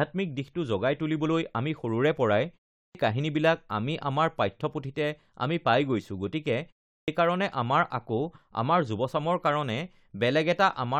আধ্যাত্মিক দিশটো জগাই তুলিবলৈ আমি সৰুৰে পৰাই এই কাহিনীবিলাক আমি আমাৰ পাঠ্যপুথিতে আমি পাই গৈছোঁ গতিকে এইকাৰণে আমাৰ আকৌ আমাৰ যুৱচামৰ কাৰণে বেলেগ এটা আমাৰ